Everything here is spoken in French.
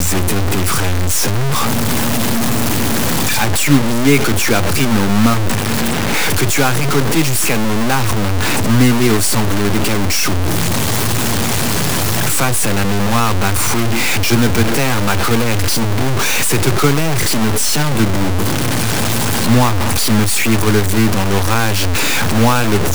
étaient tes frères et sœurs As-tu oublié que tu as pris nos mains, que tu as récolté jusqu'à nos larmes mêlées aux sanglots des caoutchoucs Face à la mémoire bafouée, je ne peux taire ma colère qui bout, cette colère qui me tient debout. Moi qui me suis relevé dans l'orage, moi le